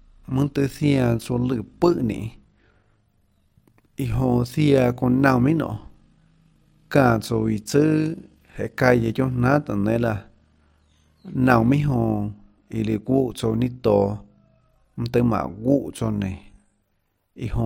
mønâ tøhê zianã tsouã lùã pøhà ninê iã jonã ziaã çounã naunã minhà nonê çánã tsouã iã tsùà jeê calle guiónà jnanhà tùå nénâ laã naunã minhà jonã iã líã guuè tsouã ninâ toå mønâ tøê manã guuè tsouã nénå iã jonã